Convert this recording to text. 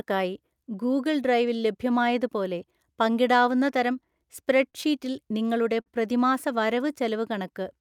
Google‍ ഡ്രൈവിൽ ലഭ്യമായത് പോലെ പങ്കിടാവുന്ന തരം സ്‌പ്രെഡ്‌ഷീറ്റിൽ നിങ്ങളുടെ പ്രതിമാസ വരവുചെലവുകണക്ക്